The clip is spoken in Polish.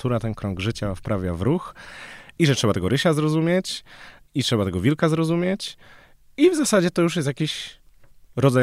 natura ten krąg życia wprawia w ruch. I że trzeba tego rysia zrozumieć, i trzeba tego wilka zrozumieć. I w zasadzie to już jest jakiś rodzaj